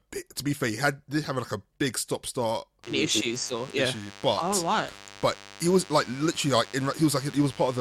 to be fair, he had did have like a big stop start issues, so yeah, issue, but oh right. But he was like literally like in, he was like he was part of